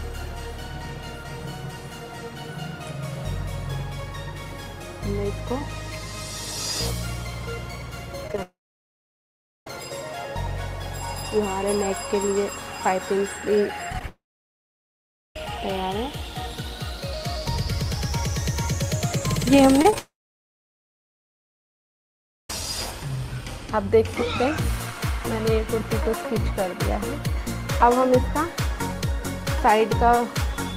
हमने इसको कर हमारे नेक के लिए पाइपिंग तैयार है ये हमने आप देख सकते हैं मैंने ये कुर्ती को स्टिच कर दिया है अब हम इसका साइड का